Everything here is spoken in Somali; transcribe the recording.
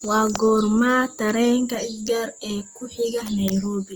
waa goorma tareenka sgr ee ku xiga nairobi